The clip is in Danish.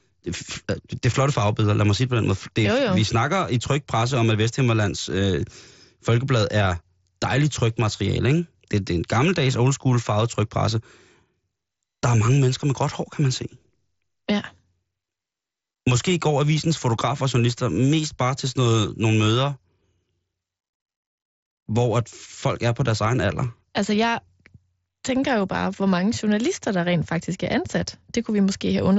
Det, det er flotte farvebilleder, lad mig sige det på den måde. Det, jo, jo. Vi snakker i trykpresse om, at Vesthimmerlands øh, Folkeblad er dejligt trykmateriale, ikke? Det, det er en gammeldags old school farvet trykpresse. Der er mange mennesker med gråt hår, kan man se. Ja. Måske går avisens fotografer og journalister mest bare til sådan noget, nogle møder, hvor at folk er på deres egen alder. Altså, jeg tænker jo bare, hvor mange journalister, der rent faktisk er ansat. Det kunne vi måske have